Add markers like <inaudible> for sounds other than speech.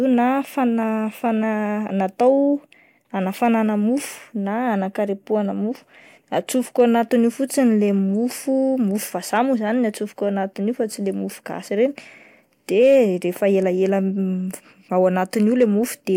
na fana-fana natao anafanana mofo na anakarepohana mofo, atsofoka ao anati'io fotsiny ilay mofo, mofo vazaha moa izany no atsofoka ao anatin'io fa tsy ilay mofogasy ireny, de rehefa elaela <hesitation> ao anatin'io le mofo de